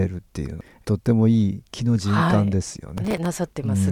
れるっていうとってもいい気の循環ですよねはいね、なさってます